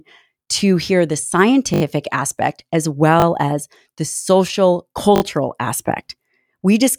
to hear the scientific aspect as well as the social cultural aspect. We